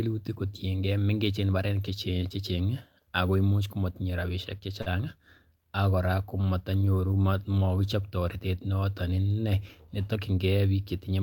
kewelutik kotienge mengechen mbarenik che cheng'e ago imuch komatinye rabinik che chang ak kora komatanyoru, mokichob toretet noton iney netokinge biik che tinye